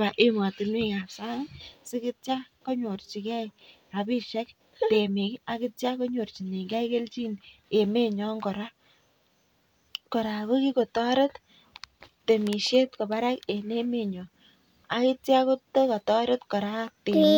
emotinwek ab sang si kityo konyorjige rabinik temik ak ichek ak konyorjige kelchin emenyon kora. Kora ko kigotoret temisiet kwo barak en emenyon ak kityo kotokotoret kora